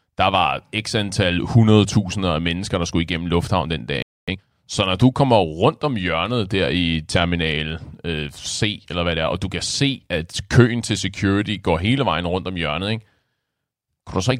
der var x antal 100.000 af mennesker, der skulle igennem lufthavn den dag. Ikke? Så når du kommer rundt om hjørnet der i terminal øh, C, eller hvad det er, og du kan se, at køen til security går hele vejen rundt om hjørnet, ikke? kunne du så ikke